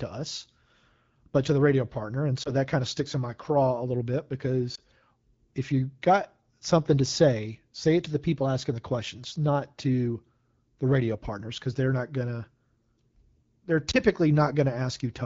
to us, but to the radio partner. And so that kind of sticks in my craw a little bit because if you got something to say, say it to the people asking the questions, not to the radio partners, because they're not going to, they're typically not going to ask you tougher